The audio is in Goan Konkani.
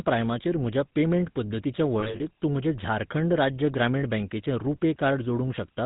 प्राइमाचेर म्हज्या पेमेंट पद्दतींच्या वळेरेंत तूं म्हजें झारखंड राज्य ग्रामीण बँकेचें रुपे कार्ड जोडूंक शकता?